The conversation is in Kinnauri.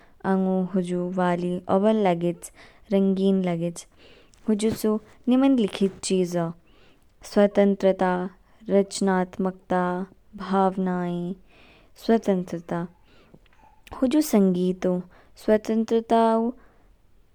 आंगु हुजु वाली औबल लागेच, रंगीन लागेच। हुजुचू निम्नलिखित चीजौ, स्वतंत्रता, रचनात्मकता, भावनाएं। स्वतंत्रता हुजु संगीत ऊ स्वतंत्रता ऊ